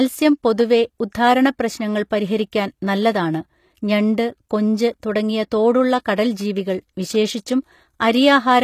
മത്സ്യം പൊതുവേ ഉദ്ധാരണപ്രശ്നങ്ങൾ പരിഹരിക്കാൻ നല്ലതാണ് ഞണ്ട് കൊഞ്ച് തുടങ്ങിയ തോടുള്ള കടൽ ജീവികൾ വിശേഷിച്ചും അരിയാഹാരം